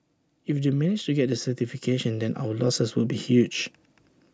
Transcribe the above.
if they managed to get the certification then our losses would be huge